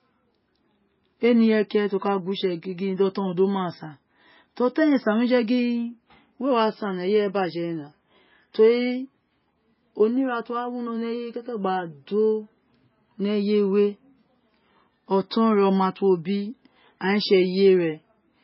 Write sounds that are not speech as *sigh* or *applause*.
è *hesitation* éè ni ki irẹyé ti o ka gwo ise gin gin di oton ro di o máá sàn ti oton rẹ éè sàn owun ré jẹ gin wéè wa san ẹyé rẹ ba jẹ rẹ now terio nẹ ira ti uwo wa winọ ni ẹyé wé wẹwẹ gba do ni ẹyé wé ọtọn rẹ oma ti uwo bi aghan é sẹ ẹyé rẹ